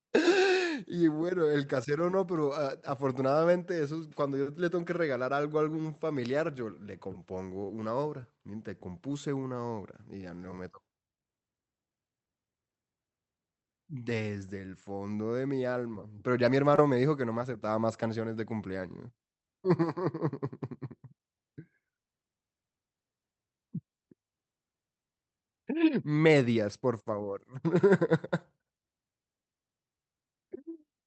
Y bueno, el casero no, pero a- afortunadamente eso, es- cuando yo le tengo que regalar algo a algún familiar, yo le compongo una obra, Miren, te compuse una obra, y ya no me toca. Desde el fondo de mi alma. Pero ya mi hermano me dijo que no me aceptaba más canciones de cumpleaños. Medias, por favor.